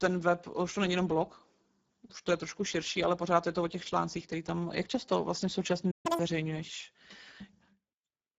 ten web, už to není jenom blog, už to je trošku širší, ale pořád je to o těch článcích, který tam, jak často vlastně v současné době zveřejňuješ?